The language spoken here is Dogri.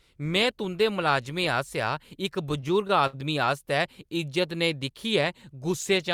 में तुंʼदे मलाजमें आसेआ इक बजुर्ग आदमी आस्तै इज्जत नेईं दिक्खियै गुस्से च